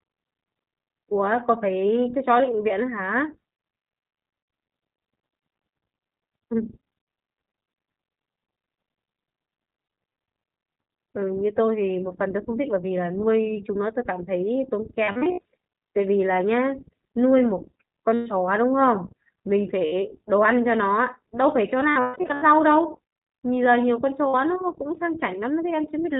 Ủa, có phải cho chó đi bệnh viện nữa hả? Ừ, Ừ, như tôi thì một phần tôi không thích bởi vì là nuôi chúng nó tôi cảm thấy tốn kém ấy. Tại vì là nhá, nuôi một con chó đúng không? Mình phải đồ ăn cho nó. Đâu phải chó nào cũng thích ăn rau đâu. Nhìn giờ nhiều con chó nó nó cũng sang chảnh lắm, nó thích ăn trứng vịt